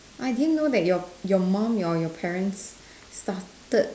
I didn't know that your your mum your parents started